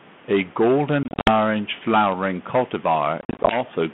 A golden orange flowering cultivar is also